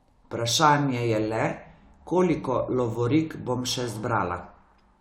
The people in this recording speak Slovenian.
Vprašanje je le, koliko lovorik bom še zbrala.